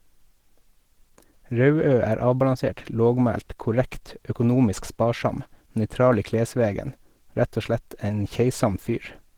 Rauø er avbalansert, lågmælt, korrekt, økonomisk sparsam , nøytral i klesvegen - rett og slett ein keisam fyr.